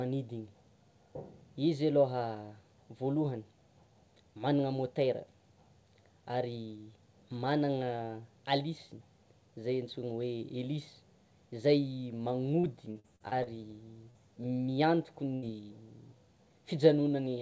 fiaramanidina, izy aloha voalohany manana moteura, manana aliciny izay antsoina elice izay magnodina ary miantoka ny fijanonany